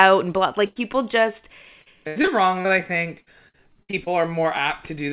out and blah. Like people just. Is it wrong that I think people are more apt to do